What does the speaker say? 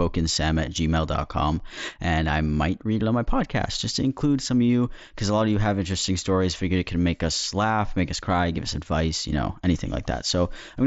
outspokensam at gmail.com and I might read it on my podcast just to include some of you because a lot of you have interesting stories. Figured it could make us laugh, make us cry, give us advice, you know, anything like that. So I'm going